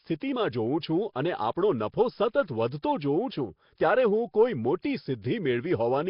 સ્થિતિમાં જોઉં છું અને આપણો નફો સતત વધતો જોઉં છું, ત્યારે હું કોઈ મોટી સિદ્ધિ મેળવી હોવાની